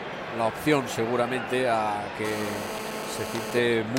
opción seguramente a que se cite